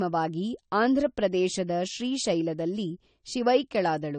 ಅಂತಿಮವಾಗಿ ಆಂಧ್ರಪ್ರದೇಶದ ಶ್ರೀಶೈಲದಲ್ಲಿ ಶಿವೈಕ್ಯಳಾದಳು